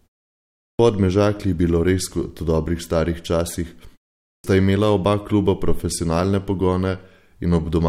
V Podmežakli je bilo res kot v dobrih starih časih, sta imela oba kluba profesionalne pogone in ob